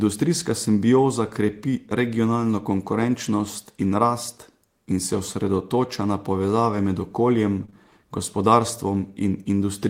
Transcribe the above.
Industrijska simbioza krepi regionalno konkurenčnost in rast in se osredotoča na povezave med okoljem, gospodarstvom in industrijo.